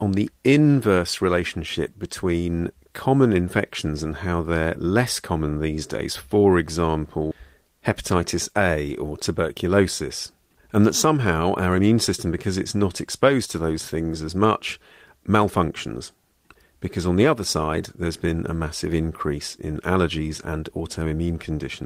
on the inverse relationship between common infections and how they're less common these days. For example, hepatitis A or tuberculosis, and that somehow our immune system, because it's not exposed to those things as much, malfunctions. Because on the other side, there's been a massive increase in allergies and autoimmune conditions.